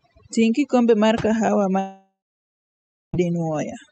Ting' kikombe mar kahawa ma nyadinwoya.